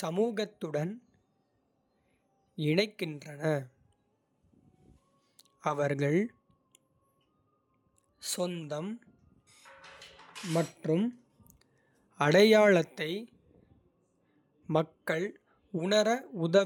சமூகத்துடன் இணைக்கின்றன. அவர்கள் சொந்தம் மற்றும் அடையாளத்தை மக்கள் உணர உதவ